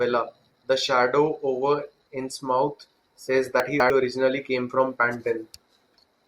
novella "The Shadow Over Innsmouth" says that he originally came from Panton.